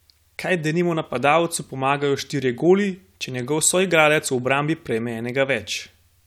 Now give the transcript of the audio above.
Kaj denimo napadalcu pomagajo štirje goli, če njegov soigralec v obrambi prejme enega več?